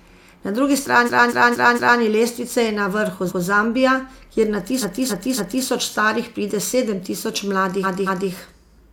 Na drugi strani lestvice je na vrhu Zambija, kjer na tisoč starih pride sedem tisoč mladih.